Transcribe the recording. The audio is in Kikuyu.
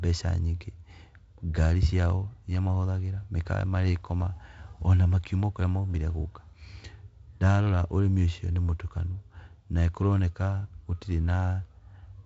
mbeca nyingĩ, ngari ciao iria mahũthagĩra, mĩkawa marĩkoma, ona makiuma kũrĩa maũmire gũka, ndarora ũrĩmi ũcio nĩmũtukanu na kũronekaa gũtirĩ na[uhh]na